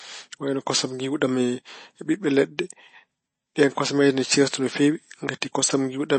wayno kosam giwɗam e ɓiɓɓe leɗɗe. Ɗeen kosameeje ina seerti no feewi. Ngati kosam giwɗam